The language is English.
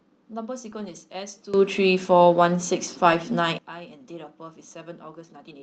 number sequence is S two three four one six five nine I and date of birth is seven August nineteen